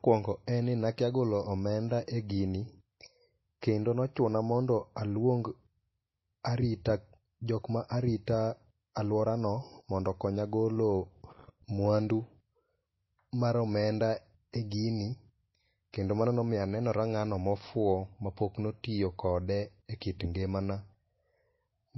mokuongo en ni nakia golo omenda e gini kendo nochuna mondo aluong arita aluorano mondo okonya golo mwandu mar omenda e gino, kendo mano nomiyo aneno ng'ama ofuwo mapok otiyo kode e kit ngimana,